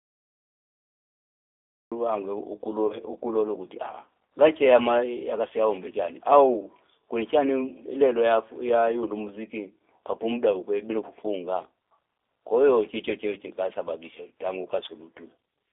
enge ukulola enge ukuti ngache yakasiyaombe chani au lelo yayula mziki mpaka mumuda ukwene bila kusunga kwahiyo chicho alichino chikasababisha utange ukasule atulo.